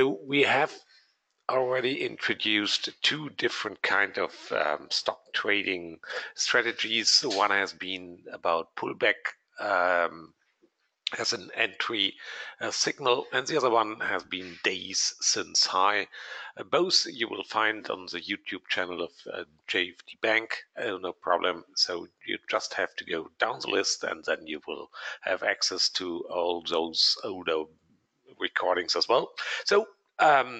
So we have already introduced two different kind of um, stock trading strategies. One has been about pullback um, as an entry uh, signal, and the other one has been days since high. Uh, both you will find on the YouTube channel of uh, JFD Bank, uh, no problem. So you just have to go down the list, and then you will have access to all those older recordings as well. So um,